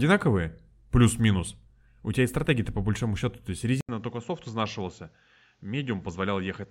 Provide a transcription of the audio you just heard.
одинаковые, плюс-минус, у тебя и стратегии-то по большому счету, то есть резина только софт изнашивался, медиум позволял ехать